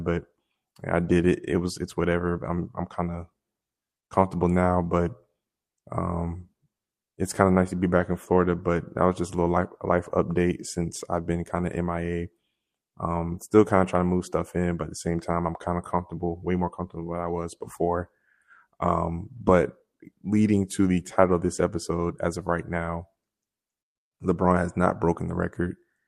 but I did it. It was it's whatever. I'm I'm kind of comfortable now, but um, it's kind of nice to be back in Florida. But that was just a little life life update since I've been kind of MIA. Um, still kind of trying to move stuff in, but at the same time, I'm kind of comfortable, way more comfortable than I was before. Um, but leading to the title of this episode, as of right now, LeBron has not broken the record